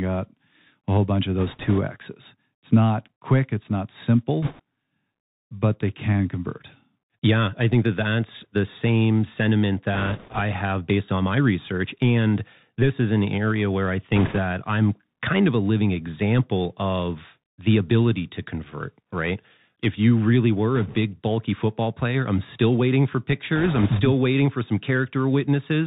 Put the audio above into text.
got a whole bunch of those two X's. It's not quick, it's not simple, but they can convert. Yeah, I think that that's the same sentiment that I have based on my research. And this is an area where I think that I'm kind of a living example of the ability to convert, right? If you really were a big, bulky football player, I'm still waiting for pictures. I'm mm-hmm. still mm-hmm. waiting for some character witnesses.